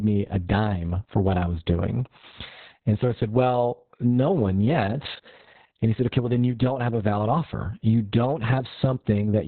me a dime for what I was doing. And so I said, well, no one yet. And he said, okay, well, then you don't have a valid offer. You don't have something that